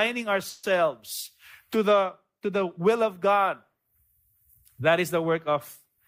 aligning ourselves to the, to the will of God, that is the work of